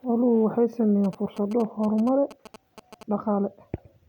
Xooluhu waxay siinayaan fursado horumar dhaqaale.